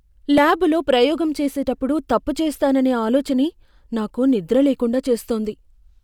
ల్యాబులో ప్రయోగం చేసేటప్పుడు తప్పు చేస్తాననే ఆలోచనే నాకు నిద్రలేకుండా చేస్తోంది.